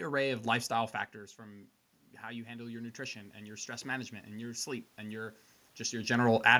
array of lifestyle factors from how you handle your nutrition and your stress management and your sleep and your just your general